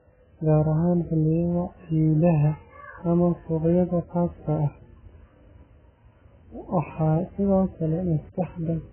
gaar ahaan xilliyada ciidaha ama suuqyada khaaska ah. Waxaa sidoo kale maskaxda